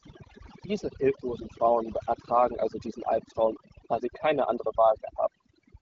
Diese hilflosen Frauen ertragen also diesen Albtraum, da sie keine andere Wahl mehr haben.